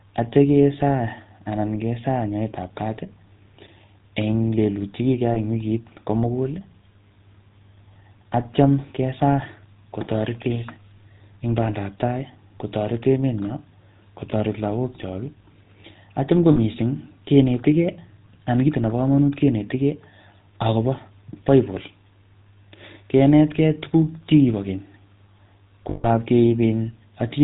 atya kesaa anan kesaa nyoetap kat, eng lelutik che kikeyai en wikit komugul. Atyam kesaa kotoretech eng bandaptai, kotoret emet nyoo, kotoret lagok chok, atyam ko missing kenetikei anan kito nebo komonut kenetikei akobo Bible. Kenetkei tuguk che kibo keny. Ko ngapkeip um